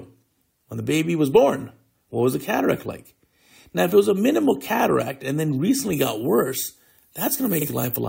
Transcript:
when the baby was born? What was the cataract like? Now, if it was a minimal cataract and then recently got worse, that's going to make life a